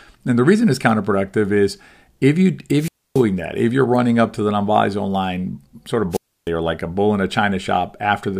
And the reason it's counterproductive is if you if doing that, if you're running up to the non-volleyball line sort of or like a bull in a china shop after the